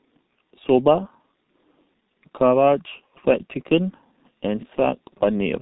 Soba Karaage Fried Chicken and Saag Paneer